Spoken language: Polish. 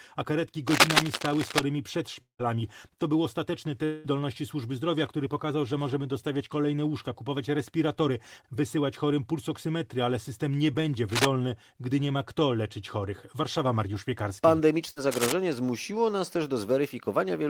a karetki godzinami stały z chorymi przed szpitalami. To był ostateczny test wydolności służby zdrowia, który pokazał, że możemy dostawiać kolejne łóżka, kupować respiratory, wysyłać chorym pulsoksymetry, ale system nie będzie wydolny, gdy nie ma kto leczyć chorych. Warszawa, Mariusz Piekarski. Pandemiczne zagrożenie zmusiło nas też do zweryfikowania